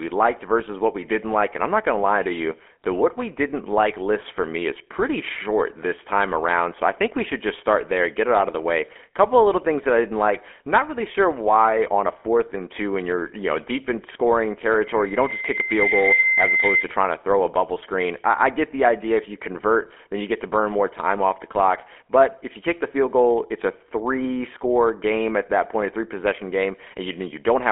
we liked versus what we didn't like. And I'm not going to lie to you, the what we didn't like list for me is pretty short this time around. So I think we should just start there, get it out of the way. A couple of little things that I didn't like. Not really sure why on a fourth and two and you're, you know, deep in scoring territory, you don't just kick a field goal as opposed to trying to throw a bubble screen. I, I get the idea if you convert, then you get to burn more time off the clock. But if you kick the field goal, it's a three score game at that point point, three possession game, and you, you don't have